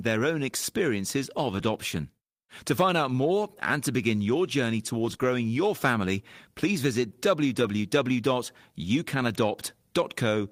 their own experiences of adoption. To find out more and to begin your journey towards growing your family, please visit www.youcanadopt.com